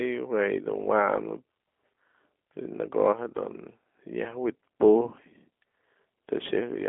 jue yë dun wa'anap në ko'o jedun myaj wi'itpujë toxë'ëjk